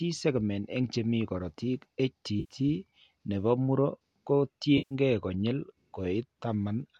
segment eng' che mi korotiik HTT ne po muro ko ketyin konyil koit 10